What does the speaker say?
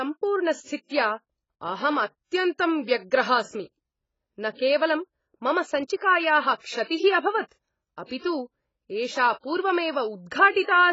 सम्पूर्णस्थित्या अहम् अत्यन्तं व्यग्रः अस्मि। न केवलं मम सञ्चिकायाः क्षतिः अभवत्, अपि तु एषा पूर्वमेव उद्घाटिता